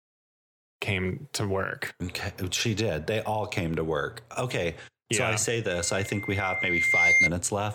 came to work. Okay, she did. They all came to work. Okay. So yeah. I say this. I think we have maybe five minutes left